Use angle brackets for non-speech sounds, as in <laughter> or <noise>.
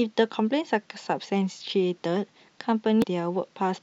if the complaints are <hesitation> substantiated companies their work pass